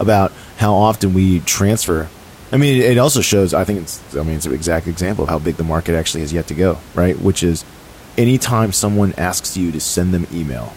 about how often we transfer I mean, it also shows, I think it's, I mean, it's an exact example of how big the market actually has yet to go, right? Which is anytime someone asks you to send them email